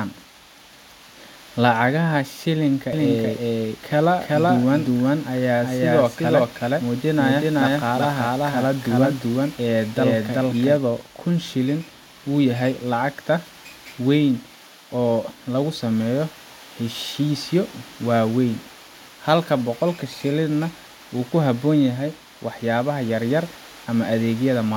Lacagaha shilling ka ah ee kala duwan ayaa sidoo kale muujinaya dhaqaalaha kala duwan ee dalka, iyadoo kun shillin uu yahay lacag weyn oo lagu sameeyo heshiisyo waaweyn, halka boqlka shillin nah uu ku habboon yahay waxyaabaha yaryar ama adeegyada